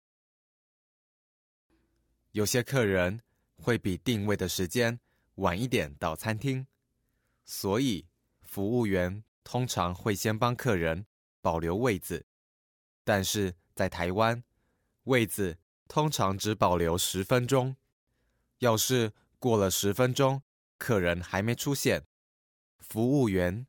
有些客人会比定位的时间晚一点到餐厅，所以服务员通常会先帮客人保留位子。但是在台湾，位子通常只保留十分钟。要是过了十分钟，客人还没出现，服务员